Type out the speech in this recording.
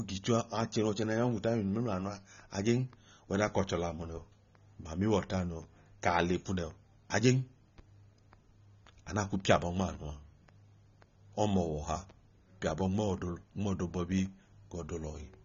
gicho a, achẹ ọchẹ nai nyọ guta inu mẹmlanua ajen wheather k'ọchọlamu nẹo, mamiwọta nẹo kaalekwu nẹo ajen anaa kuu piabọ nma anu a, ọma ọwọha piabọ nmọọdo nmọọdo bbọbi g'ọdo lọhi.